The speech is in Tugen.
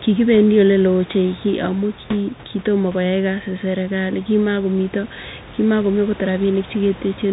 kikipendii oleloo ochei, amuu kitoma kwai kasi serekali, kimakomito kimakomii akot rapinik cheketechen